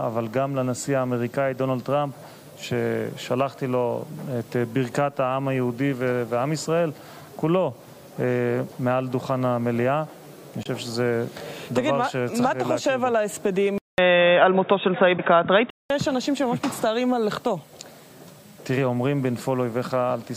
אבל גם לנשיא האמריקאי דונלד טראמפ, ששלחתי לו את ברכת העם היהודי ועם ישראל כולו אה, מעל דוכן המליאה. אני חושב שזה דבר תגיד, שצריך להכיר. תגיד, מה אתה חושב על ההספדים אה, על מותו של סאיב עריקאת? ראיתי שיש אנשים שממש מצטערים על לכתו. תראי, אומרים בנפול אויביך אל